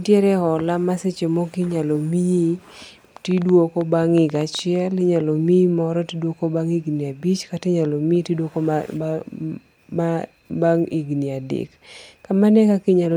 nitiere hola moko ma seche moko inyalo miyi moro idwoko bang' higa achiel inyalo miyi moro ti idwoko bang’ mahigni abich kata inyalo miyi moro to dwoko bang' higni adek, kamano eka inyalo